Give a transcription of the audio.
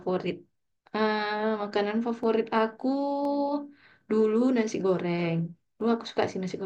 favorit. Eh, makanan favorit aku dulu nasi goreng. Dulu aku suka sih nasi